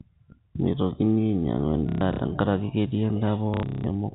meitokuni ainyangu endaa tenkaraki ketii endaa pooki emukunta